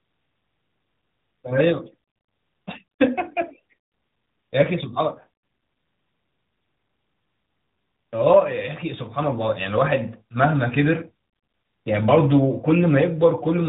ايوه يا اخي سبحان الله اه يا اخي سبحان الله يعني الواحد مهما كبر يعني برضو كل ما يكبر كل ما